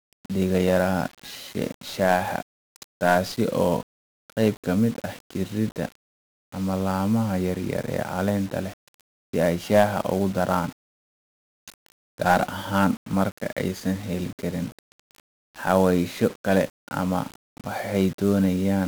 dhega yaraha shaha taas oo ah qayb ka mid ah jirridda ama laamaha yaryar ee caleenta leh– si ay shaaha ugu daraan, gaar ahaan marka aysan heli karin xawaashyo kale ama ay doonayaan